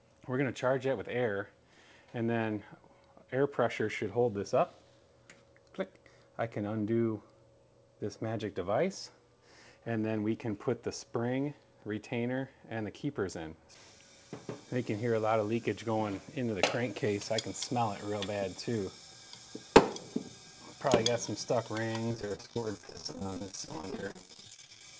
We're gonna charge that with air and then air pressure should hold this up. Click. I can undo this magic device and then we can put the spring, retainer, and the keepers in. They can hear a lot of leakage going into the crankcase. I can smell it real bad too. Probably got some stuck rings or scored piston on this cylinder.